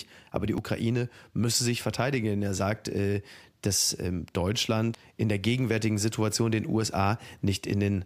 aber die Ukraine müsse sich verteidigen. Er sagt, äh, dass ähm, Deutschland in der gegenwärtigen Situation den USA nicht in den